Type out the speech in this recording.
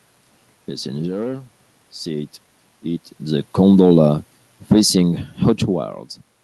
Passengers sit in the gondola, facing outward.